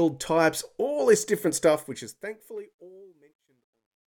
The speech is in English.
types, all this different stuff, which is thankfully all mentioned on your